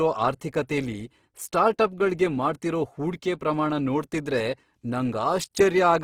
ಆರ್ಥಿಕತೆಲಿ ಸ್ಟಾರ್ಟ್ಅಪ್ಗಳ್ಗೆ ಮಾಡ್ತಿರೋ ಹೂಡ್ಕೆ ಪ್ರಮಾಣ ನೋಡ್ತಿದ್ರೆ ನಂಗ್ ಆಶ್ಚರ್ಯ